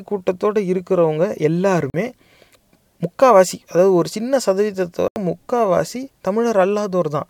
கூட்டத்தோடு இருக்கிறவங்க எல்லாருமே முக்காவாசி அதாவது ஒரு சின்ன சதவீதத்தோட முக்காவாசி தமிழர் அல்லாதோர் தான்